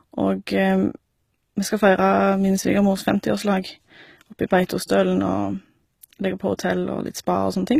Og vi skal feire min svigermors femtiårslag oppi Beitostølen og ligge på hotell og litt spa og sånne ting.